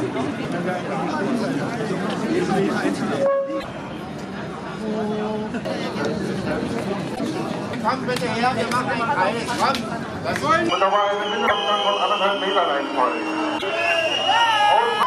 sind das Volk! Schwamm bitte her, wir machen einen kleinen Schwamm. Das wollen Und da war eine Mindestabstand von anderthalb Metern einvoll. Und